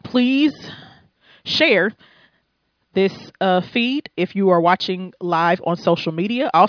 please share this uh, feed if you are watching live on social media. Also,